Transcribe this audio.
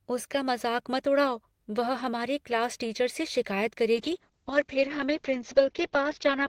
उसका मज़ाक मत उड़ाओ। वह हमारे क्लास टीचर से शिकायत करेगी और फिर हमें प्रिंसिपल के पास जाना